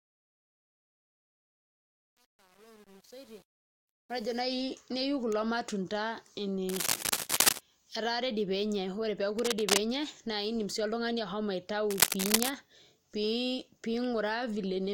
aare ashu ilapaitin kadhaa ootulusoitie matejo naai neiu kulo matunda nini, etaa ready pee enyai naa indim sii oltung'ani ashomo aitayu piinya piing'uraa vile